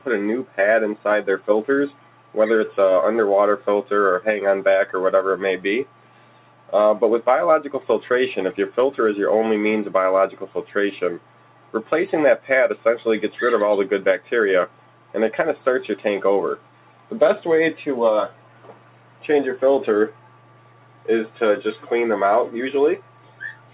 put a new pad inside their filters, whether it's an underwater filter or hang on back or whatever it may be. Uh, but with biological filtration, if your filter is your only means of biological filtration, replacing that pad essentially gets rid of all the good bacteria and it kind of starts your tank over. The best way to uh, change your filter is to just clean them out usually.